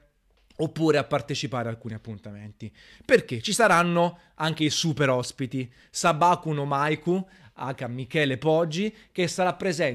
oppure a partecipare a alcuni appuntamenti. Perché ci saranno anche i super ospiti, Sabaku no Maiku, H. Michele Poggi, che sarà presente